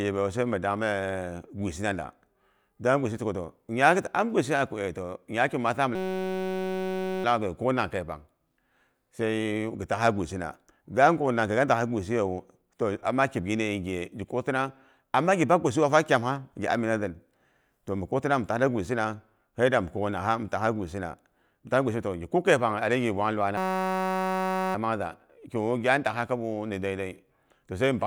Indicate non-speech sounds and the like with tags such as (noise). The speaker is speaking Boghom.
yebe kabu tok zarmu gwihi pangha da. Ami gwisiye lagha ko e nyakigu maa samu lagha ko e toh kuk nang keipang sai ghi takha gwisina, ga nguk nangkai ghi tak'ha gwisiyewu, ama kibgin a ngyeyei gi kutina. Gi bak gwisi kyam ha gi (unintelligible) da. Yoh mi kak tina ghi takya wisina, hei dani kak nanghasa mi takha gwisina. Min dakha gwisiye wu toh gi kuk keipangha ya dei gi wang luana mang za. kingwu gna dak ha kabu to gi kwani dai daima